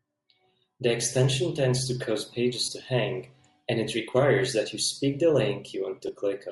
The extension tends to cause pages to hang, and it requires that you speak the link you want to click